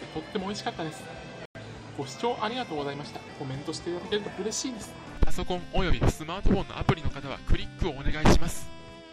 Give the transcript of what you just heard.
てとっても美味しかったですご視聴ありがとうございましたコメントしていただけると嬉しいですパソコンおよびスマートフォンのアプリの方はクリックをお願いします